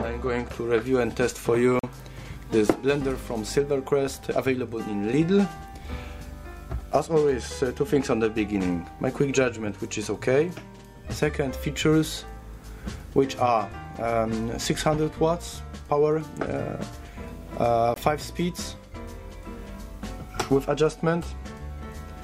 I'm going to review and test for you this blender from Silvercrest available in Lidl. As always, uh, two things on the beginning. My quick judgment, which is okay. Second, features, which are um, 600 watts power, uh, uh, 5 speeds with adjustment,